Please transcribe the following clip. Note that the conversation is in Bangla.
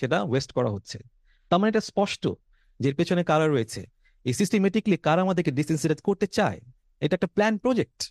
সেটা ওয়েস্ট করা হচ্ছে তার মানে এটা স্পষ্ট যে এর পেছনে কারা রয়েছে এই সিস্টেমেটিকলি কারা আমাদেরকে ডিসেন্সিটাইজ করতে চায় এটা একটা প্ল্যান প্রজেক্ট